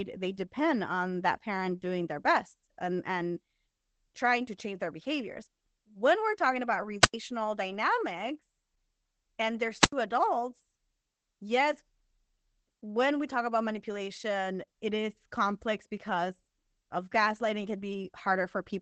They depend on that parent doing their best and, and trying to change their behaviors. When we're talking about relational dynamics and there's two adults, yes, when we talk about manipulation, it is complex because of gaslighting, it can be harder for people